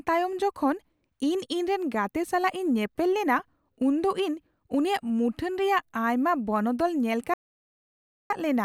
ᱛᱟᱭᱚᱢ ᱡᱚᱠᱷᱚᱱ ᱤᱧ ᱤᱧᱨᱮᱱ ᱜᱟᱛᱮ ᱥᱟᱞᱟᱜ ᱤᱧ ᱧᱮᱯᱮᱞ ᱞᱮᱱᱟ ᱩᱱ ᱫᱚ ᱤᱧ ᱩᱱᱤᱭᱟᱜ ᱢᱩᱴᱷᱟᱹᱱ ᱨᱮᱭᱟᱜ ᱟᱭᱢᱟ ᱵᱚᱱᱚᱫᱚᱞ ᱧᱮᱞ ᱞᱮᱱᱟ